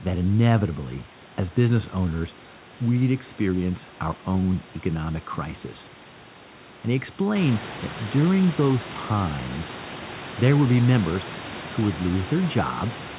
that inevitably, as business owners, we'd experience our own economic crisis. And he explained that during those times, there would be members who would lose their jobs